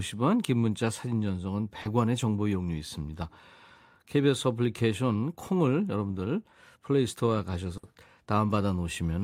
50원, 긴 문자 사진 전송은 100원의 정보 이용료 있습니다. KBS 어플리케이션 콩을 여러분들 플레이스토어에 가셔서 다운받아 놓으시면